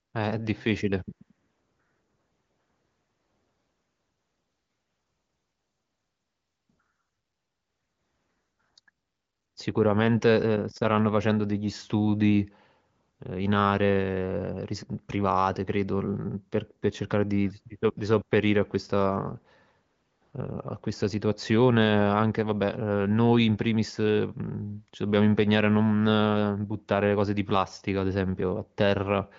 Eh, È difficile. Sicuramente eh, staranno facendo degli studi eh, in aree eh, ris- private, credo, l- per, per cercare di, di so- di sopperire a questa, eh, a questa situazione. Anche, vabbè, eh, noi in primis eh, mh, ci dobbiamo impegnare a non eh, buttare cose di plastica, ad esempio, a terra,